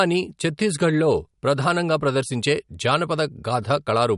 ఛత్తీస్గఢ్లో ప్రధానంగా ప్రదర్శించే జానపద గాథ కళారూపం.